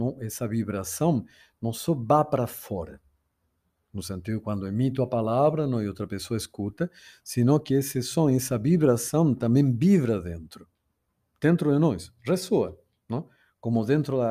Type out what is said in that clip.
não, essa vibração não só vá para fora, no sentido quando emito a palavra não, e outra pessoa escuta, sino que esse som, essa vibração também vibra dentro, dentro de nós, ressoa, não? como dentro da,